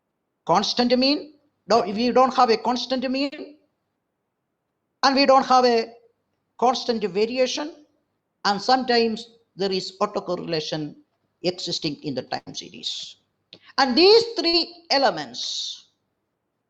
constant mean, if we don't have a constant mean and we don't have a constant variation and sometimes there is autocorrelation existing in the time series. And these three elements